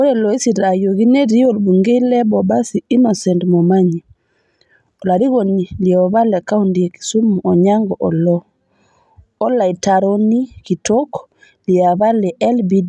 Ore loositayioki netii olbungei le Bobasi Innocent Momanyi, olarikoni liopa le county le Kisumu Onyango Oloo o lautaroni kitok liapa le LBDA